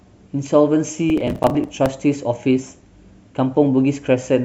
Insolvency and Public Trustee's Office Kampong Bugis Crescent